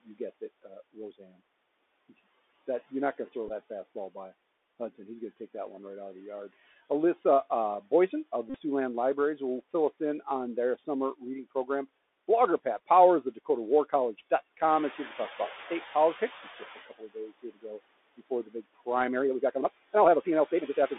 you guessed it, uh, Roseanne. That You're not going to throw that fastball by. Hudson. He's going to take that one right out of the yard. Alyssa uh, Boyson of the Siouxland Libraries will fill us in on their summer reading program. Blogger Pat Powers, of Dakota is here to talk about state politics with just a couple of days here to go before the big primary that we've got coming up. And I'll have a P&L statement just after the